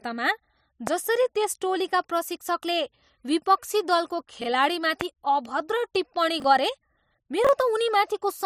जसरी त्यस टोलीका प्रशिक्षकले विपक्षी दलको खेलाडीमाथि अभद्र टिप्पणी गरे, मेरो त उनीमाथिको